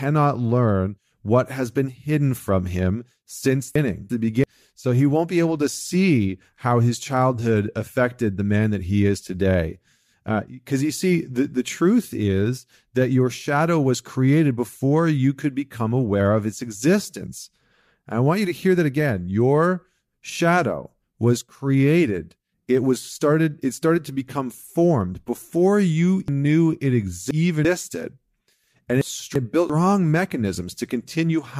cannot learn what has been hidden from him since the beginning. So he won't be able to see how his childhood affected the man that he is today. Because uh, you see, the, the truth is that your shadow was created before you could become aware of its existence. I want you to hear that again. Your shadow was created it was started it started to become formed before you even knew it existed and it built strong mechanisms to continue